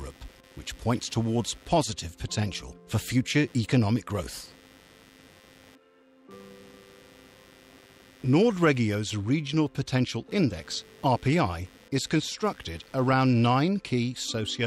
Europe, which points towards positive potential for future economic growth. Nordregio's Regional Potential Index, RPI, is constructed around nine key